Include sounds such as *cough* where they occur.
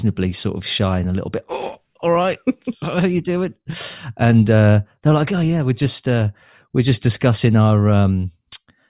reasonably sort of shy and a little bit, oh, all right, *laughs* how are you doing? And uh, they're like, oh yeah, we're just uh, we're just discussing our um,